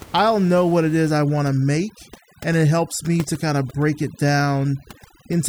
I'll know what it is I want to make. And it helps me to kind of break it down into